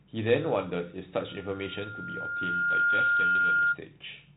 he then wondered if such information could be obtained by just sending a message